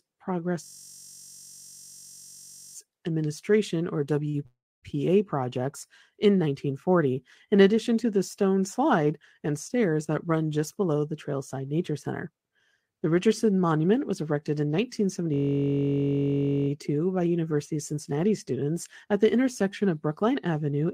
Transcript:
Progress Administration, or WPA, projects in 1940, in addition to the stone slide and stairs that run just below the Trailside Nature Center. The Richardson Monument was erected in 1972 by University of Cincinnati students at the intersection of Brookline Avenue